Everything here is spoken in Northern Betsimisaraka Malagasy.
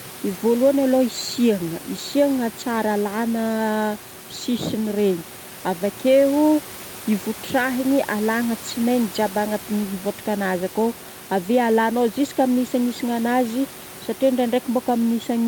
ny vôlohany aloha isihagna. Isihagna tsara alagna sisiny regny. Avakeo ivotrahagny alagna tsinainy jiaby agnatin'ny vondrakanazy akao. Ave alagnao jusque amin'ny isagnisagnanazy satria ndraindray boko amin'ny